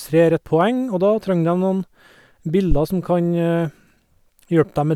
illustrere et poeng, og da trenger dem noen bilder som kan hjelpe dem med